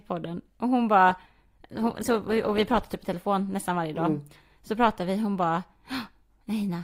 på podden och hon bara, hon, så, och vi pratade typ i telefon nästan varje dag. Mm. Så pratade vi, hon bara, Nina,